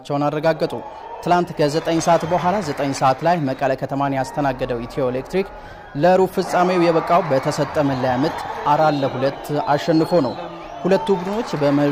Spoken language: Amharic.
አረጋገጡ። ትላንት ከ9 ሰዓት በኋላ 9 ሰዓት ላይ መቀለ ከተማን ያስተናገደው ኢትዮ ኤሌክትሪክ ለሩብ ፍጻሜው የበቃው በተሰጠ መለያ ምት አራት ለሁለት አሸንፎ ነው። ሁለቱ ቡድኖች